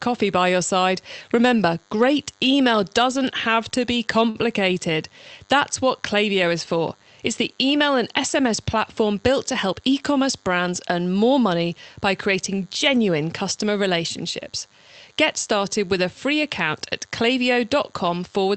coffee by your side, remember great email doesn't have to be complicated. That's what Klaviyo is for. It's the email and SMS platform built to help e commerce brands earn more money by creating genuine customer relationships. Get started with a free account at klaviyo.com forward